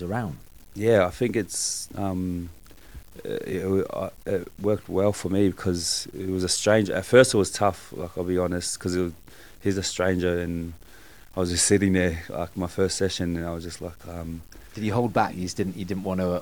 around. Yeah, I think it's. Um uh, it, uh, it, worked well for me because it was a stranger. At first, it was tough. Like I'll be honest, because he's a stranger, and I was just sitting there, like my first session, and I was just like, um, "Did you hold back? You just didn't. You didn't want to."